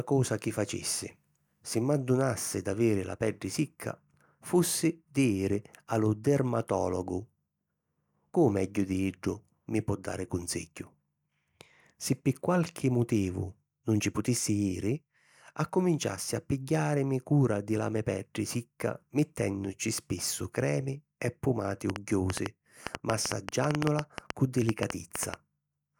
cosa chi facissi, si m'addunassi d'aviri la peddi sicca, fussi di jiri a lu dermatòlogu. Cu' megghiu di iddu mi po dari cunsigghiu? Si pi qualchi mutivu nun ci putissi jiri, accuminciassi a pigghiàrimi cura di la me peddi sicca mittènnuci spissu cremi e pumati ugghiusi, massaggiànnula cu dilicatizza.